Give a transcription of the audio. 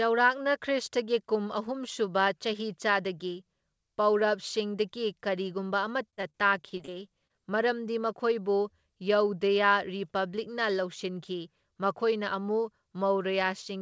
ꯆꯥꯎꯔꯥꯛꯅ ꯈ꯭ꯔꯤꯁꯇꯒꯤ ꯀꯨꯝ ꯑꯍꯨꯝ ꯁꯨꯕ ꯆꯍꯤꯆꯥꯗꯒꯤ ꯄꯧꯔꯕꯁꯤꯡꯗꯒꯤ ꯀꯔꯤꯒꯨꯝꯕ ꯑꯃꯇ ꯇꯥꯈꯤꯗꯦ, ꯃꯔꯝꯗꯤ ꯃꯈꯣꯏꯕꯨ ꯌꯧꯙꯦꯌ ꯔꯤꯄꯕ꯭ꯂꯤꯛꯅ ꯂꯧꯁꯤꯟꯈꯤ, ꯃꯈꯣꯏꯅ ꯑꯃꯨꯛ ꯃꯧꯔꯌꯁꯤꯡꯗ